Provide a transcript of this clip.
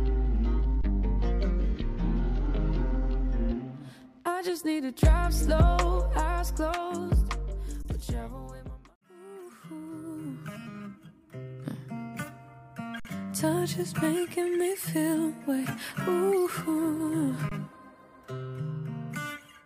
I just need to drive slow, eyes closed touch is making me feel away. Ooh.